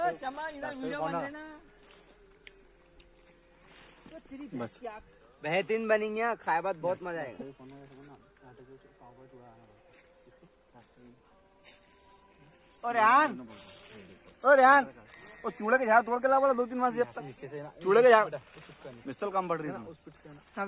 बेहतरीन बनेंगे हाँ, खाए बात बहुत मजा आएगा और यान और और चूड़े के झाड़ तोड़ के ला बोला दो तीन मास जब तक चूड़े के झाड़ मिसल काम बढ़ रही है हाँ